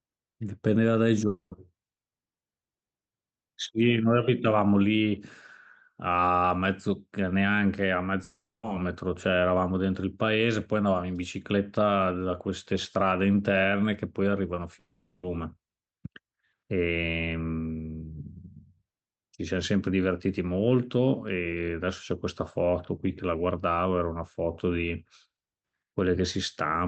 dipendeva dai giorni. Sì, noi abitavamo lì a mezzo, neanche a mezzo chilometro, cioè eravamo dentro il paese, poi andavamo in bicicletta da queste strade interne che poi arrivano fino fiume. E, mm, ci siamo sempre divertiti molto e adesso c'è questa foto qui che la guardavo, era una foto di quelle che si stampano